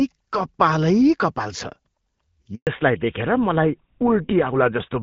कपालै कपाल छ। यसलाई देखेर मलाई उल्टी आउलाजस्तो